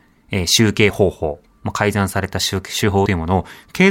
え集計方法、改ざんされた手法というものを継